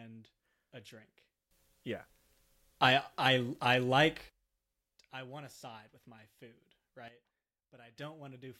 a drink. Yeah. I I I like I want to side with my food, right? But I don't want to do